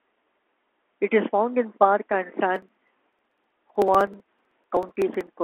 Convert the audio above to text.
It is found in Park and San Juan counties in